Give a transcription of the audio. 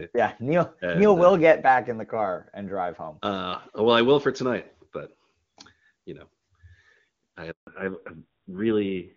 Yeah. Neal, and, Neal uh, will uh, get back in the car and drive home. Uh, well, I will for tonight, but you know, I have a, I have a really